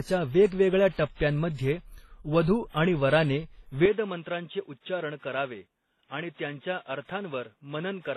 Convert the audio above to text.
वेगवेगळ्या टप्प्यांमध्ये वधू आणि वराने वेद मंत्रांचे उच्चारण करावे आणि त्यांच्या अर्थांवर मनन